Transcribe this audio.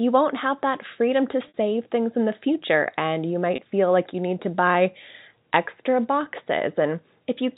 you won't have that freedom to save things in the future, and you might feel like you need to buy extra boxes. And if you